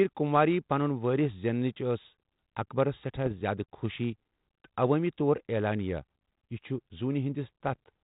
کُنٛواری پَنُن وٲرِث زینٕچ ٲس اکبَرس سیٚٹھا زیادٕ خوشی تہٕ عوٲمی طور عیلانیہ ، 'یہِ چُھ زوٗنہِ ہِنٛدِس تتھ